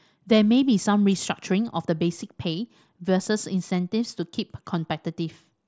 there may be some restructuring of the basic pay versus incentives to keep competitive